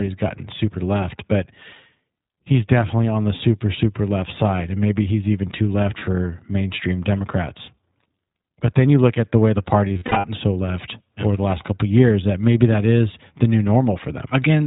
Party's gotten super left, but he's definitely on the super super left side, and maybe he's even too left for mainstream Democrats. But then you look at the way the party's gotten so left yeah. over the last couple years that maybe that is the new normal for them. Again,